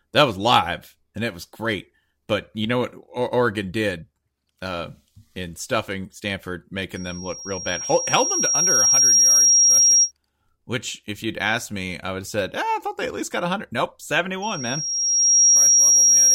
that was live and it was great. But you know what Oregon did uh, in stuffing Stanford, making them look real bad. Hold, held them to under 100 yards rushing, which if you'd asked me, I would have said, eh, I thought they at least got 100. Nope, 71, man. Bryce Love only had